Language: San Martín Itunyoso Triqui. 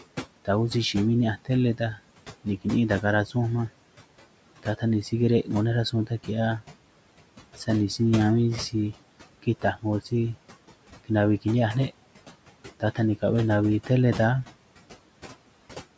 ta aun si chi'i ni'ñanj tele tan, ni kini'in taj karan sunj man ta taj ni si kire' 'ngo nej rasun tan ki'hia, sani si siniñan bin sisi kitaj 'ngo si kina'bi kini'hiaj ne' ta taj ni ka'be nabi tele tan ánj.